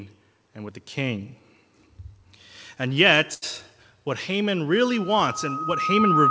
and with the king. And yet, what Haman really wants and what Haman reveals